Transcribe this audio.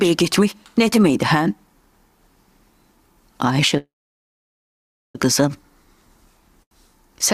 belə getmək nə deməkdir, hə? Ayşə qızım, sən